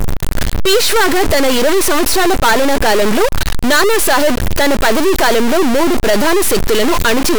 పీష్వాగా తన ఇరవై సంవత్సరాల పాలనా కాలంలో, నానాసాహెబ్ తన పదవీకాలంలో మూడు ప్రధాన శక్తులను